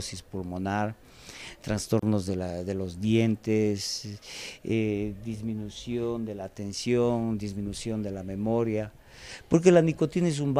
pulmonar, trastornos de, los dientes, eh, disminución de la atención, disminución de la memoria, porque la nicotina es un